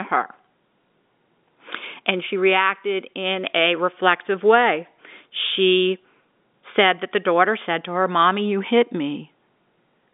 her. And she reacted in a reflexive way. She said that the daughter said to her, Mommy, you hit me.